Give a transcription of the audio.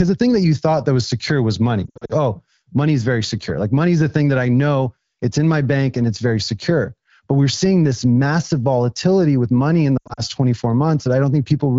the thing that you thought that was secure was money. You're like, oh, money is very secure. Like money is the thing that I know it's in my bank and it's very secure. But we're seeing this massive volatility with money in the last 24 months that I don't think people